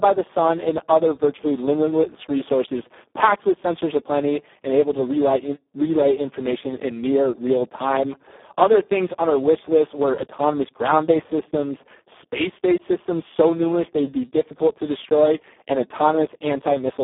by the sun and other virtually limitless resources, packed with sensors aplenty and able to relay, relay information in near real time. Other things on our wish list were autonomous ground based systems, space based systems so numerous they'd be difficult to destroy, and autonomous anti missile